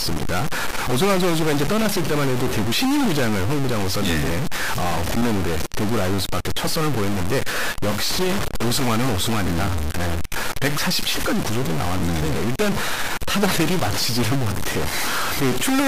오승환 선수가 이제 떠났을 때만 해도 대구 시민구장을 홍구장으로 썼는데 예. 어, 국내 무대 대구 라이온스 파크 첫 선을 보였는데 역시 오승환은 오승환이다. 음. 예. 147까지 구속이 나왔는데 네. 일단 타자들이 맞치지를 못해요. 그 출루를